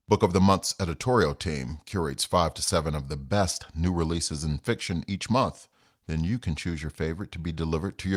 Book of the Month's editorial team curates five to seven of the best new releases in fiction each month. Then you can choose your favorite to be delivered to your